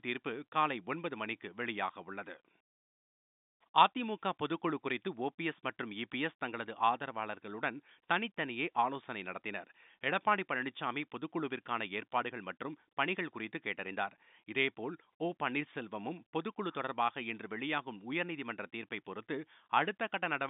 தீர்ப்பு காலை ஒன்பது மணிக்கு வெளியாக உள்ளது அதிமுக பொதுக்குழு குறித்து ஓபிஎஸ் மற்றும் இபிஎஸ் தங்களது ஆதரவாளர்களுடன் தனித்தனியே ஆலோசனை நடத்தினர் எடப்பாடி பழனிசாமி பொதுக்குழுவிற்கான ஏற்பாடுகள் மற்றும் பணிகள் குறித்து கேட்டறிந்தார் இதேபோல் ஓ பன்னீர்செல்வமும் பொதுக்குழு தொடர்பாக இன்று வெளியாகும் உயர்நீதிமன்ற தீர்ப்பை பொறுத்து அடுத்த கட்ட